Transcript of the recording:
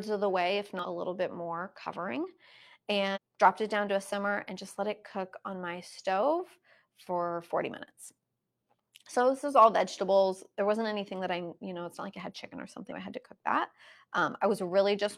of the way, if a little bit more, covering, and dropped it down to a simmer and just let it cook on my stove for 40 minutes. So this is all vegetables. There wasn't anything that I, you know, it's not like I had chicken or something I had to cook that. Um, I was really just